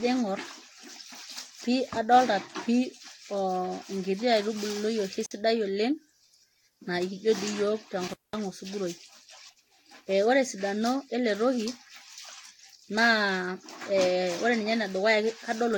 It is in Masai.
aing'orr pii adolta pii oh nkiti aitubului oshi sidai oleng naa ikijo dii iyiok tenkutuk ang osuguroi e ore esidano ele toki naa eh ore ninye enedukuya kadol